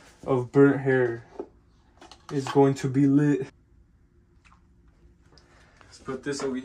of burnt hair. It's going to be lit. Let's put this over